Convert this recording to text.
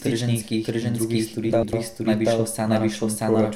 turističnih, trženjskih in drugih storitev naj bi šlo vse na račun